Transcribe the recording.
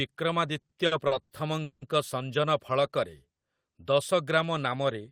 ବିକ୍ରମାଦିତ୍ୟ ପ୍ରଥମଙ୍କ ସଞ୍ଜନ ଫଳକରେ ଦଶଗ୍ରାମ ନାମରେ